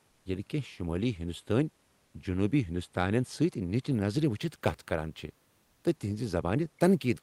ییٚلہ کٮ۪نٛہہ شمٲلی ہندوستٲنۍ جنوبی ہندوستٲنین سۭتۍ نچہ نظر وچھتھ کتھ کران چھِ تہٕ تہنزِ زبانہِ تنقید